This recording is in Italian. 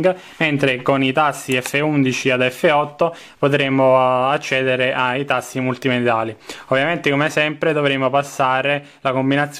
mentre con i tasti F11 ad F8 potremo eh, accedere ai tasti multimediali. Ovviamente come sempre dovremo passare la combinazione